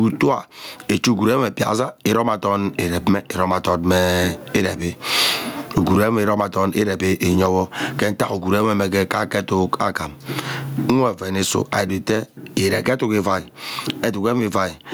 utuma echi ugwuru biaa iromadom irep mme iromadom mme irevi ugwuru mme iromadom irevi enyewo gee ntak ugwuru uwe mme kaeke eduk agham mme orenwe isuo kiri doata eree ke eduk ivai eduk emme ivai